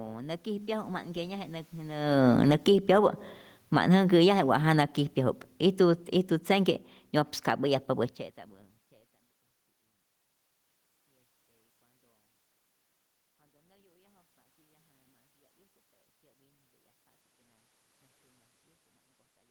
nä kijpyaju ma't nkenyaje nä nä kijpyajupä, ma't jänhkä'yaje wa'ku jana kijpyaju'p, ijtu ijtu tzenhke nyo'pska'päyajpapä'i tzye'ta'pä tzye'tya'mpä kasyi'une y este cuando cuando nä yu'yaju mat ntzi'yaje ma't ntziyaj 'yujku, pe' kyä'minpä'yajpa'tzi ke nä nä syunyaju 'yujku, ma't nkojtayaje